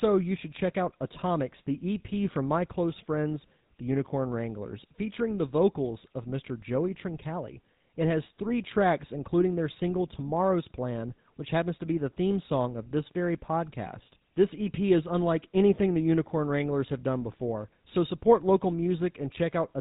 so, you should check out Atomics, the EP from my close friends, the Unicorn Wranglers, featuring the vocals of Mr. Joey Trincali. It has three tracks, including their single Tomorrow's Plan, which happens to be the theme song of this very podcast. This EP is unlike anything the Unicorn Wranglers have done before, so support local music and check out